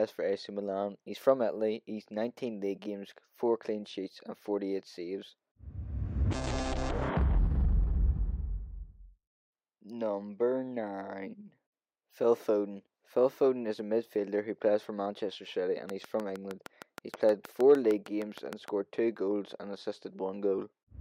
for AC Milan. He's from Italy. He's 19 league games, 4 clean sheets and 48 saves. Number 9, Phil Foden. Phil Foden is a midfielder who plays for Manchester City and he's from England. He's played four league games and scored two goals and assisted one goal.